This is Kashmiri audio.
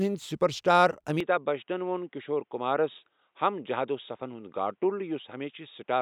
ہندِ سُپر سٹار امیتابھ بچنن وو٘ن کشور کمارس ہمٕ جہد وصفن ہُند گاٹُل یُس ہمیشہِ سٹار